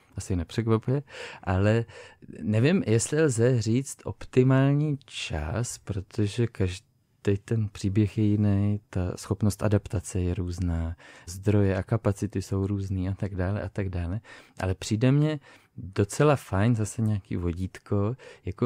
asi nepřekvapuje, ale nevím, jestli lze říct optimální čas, protože každý teď ten příběh je jiný, ta schopnost adaptace je různá, zdroje a kapacity jsou různý a tak dále a tak dále. Ale přijde mně docela fajn zase nějaký vodítko, jako